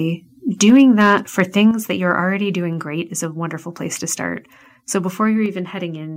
doing that for things that you're already doing great is a wonderful place to start. So before you're even heading